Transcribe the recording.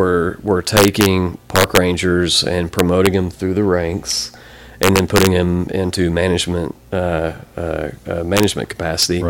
were were taking park rangers and promoting them through the ranks, and then putting them into management uh, uh, uh, management capacity.